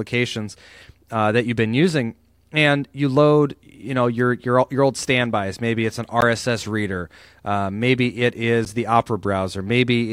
applications uh, that you've been using and you load you know your your your old standbys maybe it's an RSS reader uh, maybe it is the Opera browser maybe